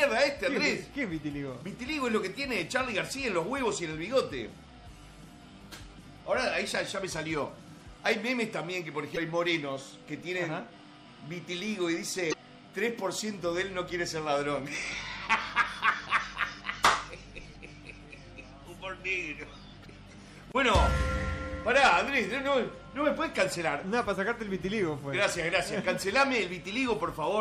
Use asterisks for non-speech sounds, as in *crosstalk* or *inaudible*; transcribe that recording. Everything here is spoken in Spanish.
mierda este, Andrés. ¿Qué, es vitiligo? Vitiligo es lo que tiene Charlie García en los huevos y en el bigote. Ahora ahí ya, me salió. Hay memes también que, por ejemplo, hay morenos que tienen vitiligo y dice 3% de él no quiere ser ladrón. *laughs* Bueno, pará, Andrés, no, me puedes cancelar. Nada, para sacarte el vitiligo fue. Gracias, gracias. Cancelame el vitiligo, por favor.